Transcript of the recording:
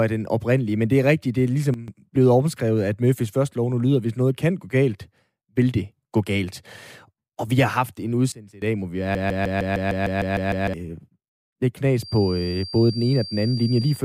jeg, den oprindelige. Men det er rigtigt, det er ligesom blevet overskrevet, at Murphys første lov nu lyder, hvis noget kan gå galt, vil det gå galt. Og vi har haft en udsendelse i dag, må vi være øh, lidt knas på øh, både den ene og den anden linje. Lige